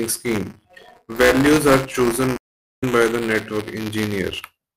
scheme; values are chosen by the network engineer.